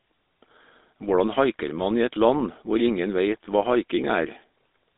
Hvordan haiker man i et land hvor ingen veit hva haiking er?